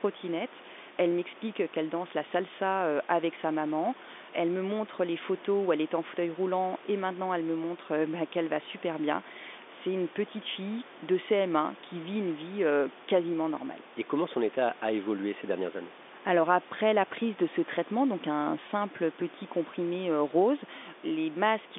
trottinette. Elle m'explique qu'elle danse la salsa euh, avec sa maman. Elle me montre les photos où elle est en fauteuil roulant et maintenant elle me montre euh, bah, qu'elle va super bien. C'est une petite fille de CM1 qui vit une vie euh, quasiment normale. Et comment son état a évolué ces dernières années alors après la prise de ce traitement, donc un simple petit comprimé euh, rose, les masses qui